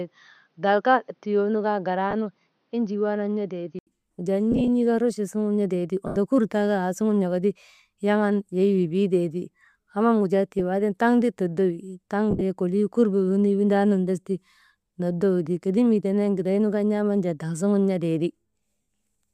dalka tuyoonu kaa garaanu enjii waanan n̰otee ti, wujaa n̰iin̰ii kaa rucha suŋun n̰otee ti, ondokur taa kaa aasuŋu n̰okati, yaŋan yay wibiitee ti. Hamam gu jaa tii baaden taŋ ta toddowi, taŋ ti ka kolii kurboo wenii windaanun bes ti nodowti, kedimii tenen gidaynu jaa n̰aaman daŋ suŋun n̰atee ti.